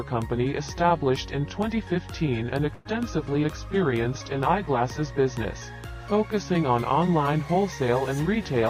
company established in 2015 and extensively experienced in eyeglasses business, focusing on online wholesale and retail